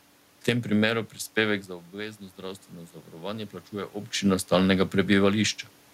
V tem primeru prispevek za obvezno zdravstveno zavarovanje plačuje občina stalnega prebivališča.